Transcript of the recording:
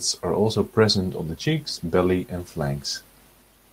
are also present on the cheeks, belly and flanks.